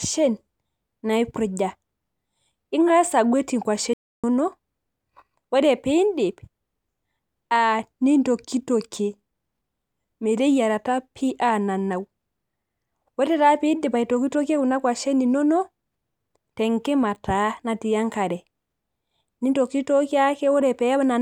nkwashen naipurja. ingas anguet inkwashen inonok, ore pee iidip nintokitokie meteyiarata aaanananu. ore taa pee iidip aitokitokie kuna kwashen inonok, tenkima taa natii ekare. nintokitokie ake ore pee